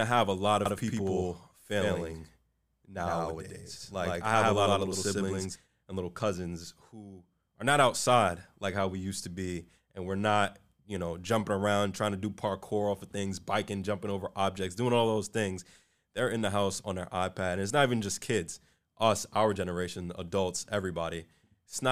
to have a lot of people failing nowadays. Like, I have a lot of little siblings and little cousins who are not outside like how we used to be. And we're not, you know, jumping around, trying to do parkour off of things, biking, jumping over objects, doing all those things. They're in the house on their iPad. And it's not even just kids, us, our generation, adults, everybody. It's